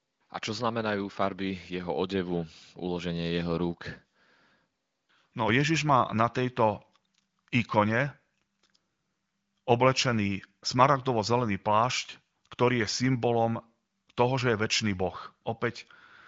A čo znamenajú farby jeho odevu, uloženie jeho rúk? No, Ježiš má na tejto ikone oblečený smaragdovo-zelený plášť, ktorý je symbolom toho, že je väčší Boh. Opäť